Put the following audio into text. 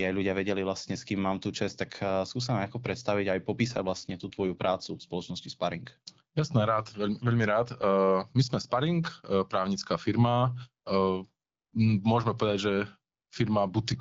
aj ľudia vedeli vlastne, s kým mám tú čest, tak skúsa ako predstaviť aj popísať vlastne tú tvoju prácu v spoločnosti Sparring. Jasné, rád, veľmi, veľmi rád. Uh, my sme Sparring, uh, právnická firma. Uh, môžeme povedať, že firma butikového